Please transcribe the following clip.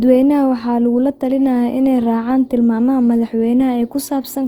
Dadweynaha waxaa lagula talinayaa inay raacaan tilmaamaha madaxweynaha ee ku saabsan